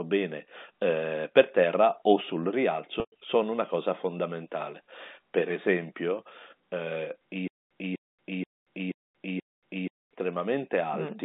bene eh, per terra o sul rialzo sono una cosa fondamentale. Per esempio, eh, i estremamente mm. alti,